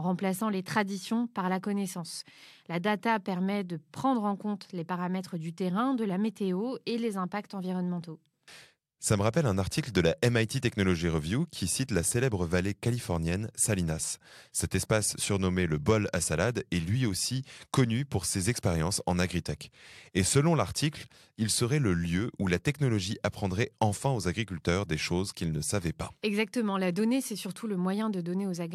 remplaçant les traditions par la connaissance. La data permet de prendre en compte les paramètres du terrain, de la météo et les impacts environnementaux. Ça me rappelle un article de la MIT Technology Review qui cite la célèbre vallée californienne Salinas. Cet espace surnommé le bol à salade est lui aussi connu pour ses expériences en agritech. Et selon l'article, il serait le lieu où la technologie apprendrait enfin aux agriculteurs des choses qu'ils ne savaient pas. Exactement, la donnée, c'est surtout le moyen de donner aux